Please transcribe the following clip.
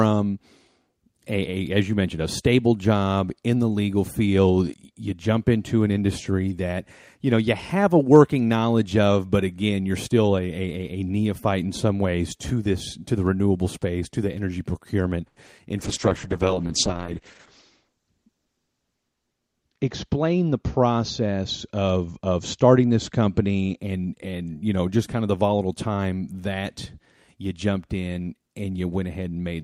from a, a, as you mentioned a stable job in the legal field. You jump into an industry that you know you have a working knowledge of, but again, you're still a, a, a neophyte in some ways to this to the renewable space, to the energy procurement, infrastructure development side explain the process of of starting this company and and you know just kind of the volatile time that you jumped in and you went ahead and made